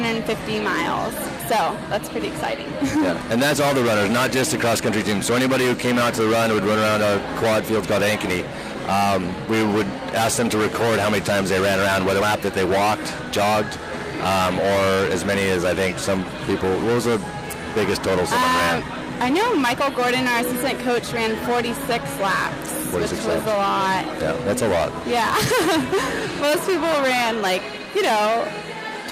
550 miles. So that's pretty exciting. yeah, and that's all the runners, not just the cross country team. So anybody who came out to the run would run around a quad field called Ankeny. Um, we would ask them to record how many times they ran around, whether it lap that they walked, jogged, um, or as many as I think some people. What was the biggest total someone um, ran? I know Michael Gordon, our assistant coach, ran 46 laps which was a lot. Yeah, that's a lot. Yeah. Most people ran like, you know,